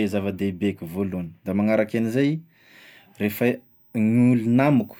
e zava-dehibe heky voalohany, da magnaraky an'izay, rehefa e, gn'olo, namako,